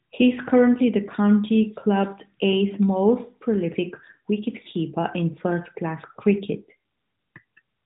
He is currently the county club's eighth most prolific wicketkeeper in first-class cricket.